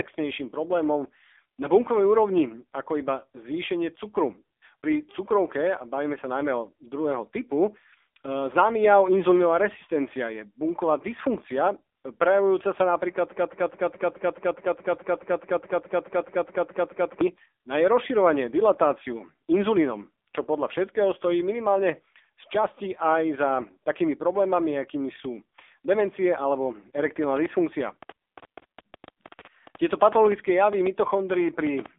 komplexnejším problémom na bunkovej úrovni ako iba zvýšenie cukru. Pri cukrovke, a bavíme sa najmä o druhého typu, uh, E, známy jav inzulinová resistencia je bunková dysfunkcia, e, prejavujúca sa napríklad na jej rozširovanie, dilatáciu inzulínom, čo podľa všetkého stojí minimálne z časti aj za takými problémami, akými sú demencie alebo erektilná dysfunkcia. Tieto patologické javy mitochondrií pri